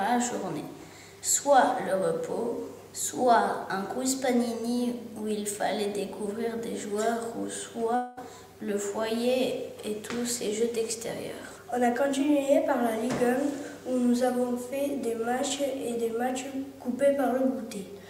la journée. Soit le repos, soit un quiz panini où il fallait découvrir des joueurs, ou soit le foyer et tous ces jeux d'extérieur. On a continué par la Ligue où nous avons fait des matchs et des matchs coupés par le goûter.